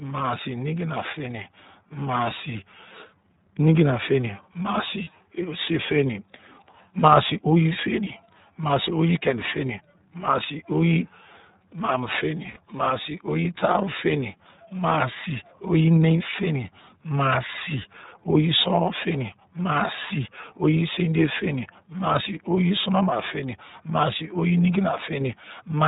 Maa sii nigina-feni, maa sii ise-feni, maa sii oyi feni, maa sii oyi keni feni, maa sii oyi maamo feni, maa sii oyi taaro-feni, maa sii oyi nein feni, maa sii oyi sonron-feni, maa sii oyi sinfiye-feni, maa sii oyi sonoma-feni, maa sii oyi nigina-feni, maa